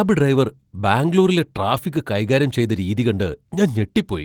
Driver ബാംഗ്ലൂരിലെ traffic കൈകാര്യം ചെയ്ത രീതി കണ്ട് ഞാൻ ഞെട്ടിപ്പോയി .